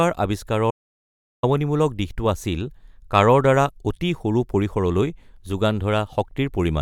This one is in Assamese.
আৱিষ্কাৰৰ উদ্ভাৱনীমূলক দিশটো আছিল কাঁড়ৰ দ্বাৰা অতি সৰু পৰিসৰলৈ যোগান ধৰা শক্তিৰ পৰিমাণ।